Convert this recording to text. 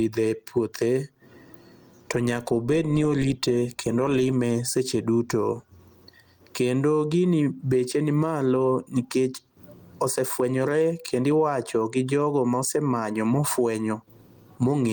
e puothe, to nyaka obed ni orite kendo olime seche duto. Kendo gini beche nimalo nikech osefuenyore kendo iwacho gi jogo mosemanyo mofuenyo, mong'eyo